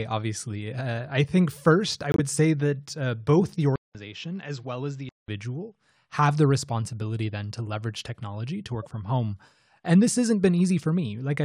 obviously. Uh, I think first, I would say that uh, both the organization as well as the individual have the responsibility then to leverage technology to work from home. And this hasn't been easy for me. Like I